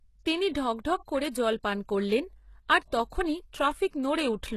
তিনি ঢক ঢক করে জল পান করলেন, আর তখনি ট্রাফিক নড়ে উঠল।